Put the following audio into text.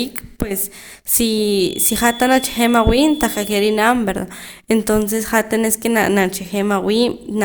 pues si si hat tah nacha'jeem awiib' tah qa'keh rinam verdad entonces hat tenes ke na nacha'jeem awiib' na